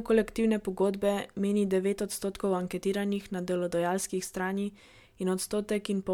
kolektivne pogodbe, meni devet odstotkov anketiranih na delodajalski strani in odstotek in